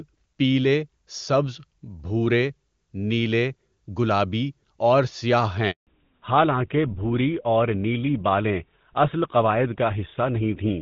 پیلے، سبز، بھورے، نیلے، گلابی اور سیاہ ہیں، حالانکہ بھوری اور نیلی بالیں اصل قواعد کا حصہ نہیں تھیں۔